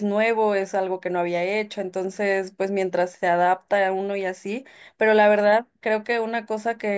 nuevo, es algo que no había hecho, entonces pues mientras se adapta a uno y así, pero la verdad creo que una cosa